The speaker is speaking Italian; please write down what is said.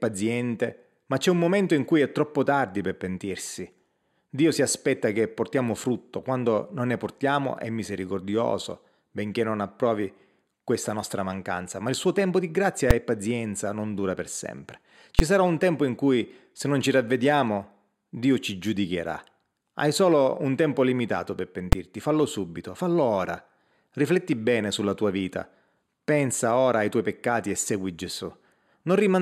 paziente, ma c'è un momento in cui è troppo tardi per pentirsi. Dio si aspetta che portiamo frutto, quando non ne portiamo è misericordioso, benché non approvi questa nostra mancanza, ma il suo tempo di grazia e pazienza non dura per sempre. Ci sarà un tempo in cui, se non ci ravvediamo, Dio ci giudicherà. Hai solo un tempo limitato per pentirti, fallo subito, fallo ora. Rifletti bene sulla tua vita, pensa ora ai tuoi peccati e segui Gesù. Non rimandare